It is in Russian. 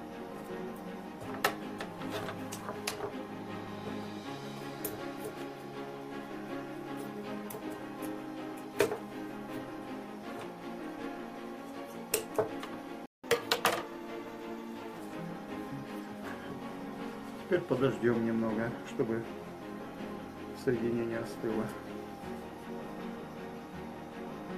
Теперь подождем немного, чтобы соединение остыло.